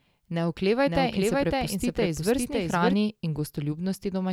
Ne oklevajte in se prepustite izvrstni hrani in gostoljubnosti